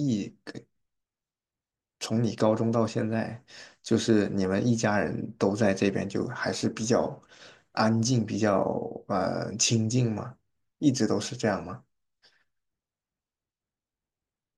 忆，从你高中到现在，就是你们一家人都在这边，就还是比较安静，比较呃清静嘛，一直都是这样吗？